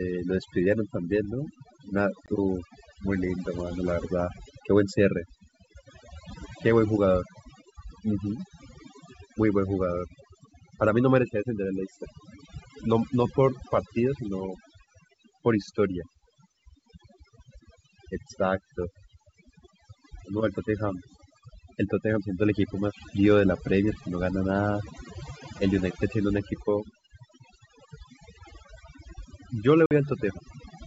lo despidieron también, ¿no? Una- uh, muy lindo, mano, la verdad. Qué buen cierre, qué buen jugador. Ujú, Muy buen jugador. Para mí no merecía descender el Leicester. No, no por partido, sino por historia. Exacto. No, el Tottenham. El Tottenham siendo el equipo más frío de la Premier, que no gana nada. El United siendo un equipo Yo le voy al Tottenham